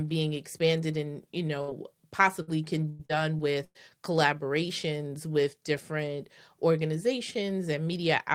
being expanded and, you know, possibly can be done with collaborations with different organizations and media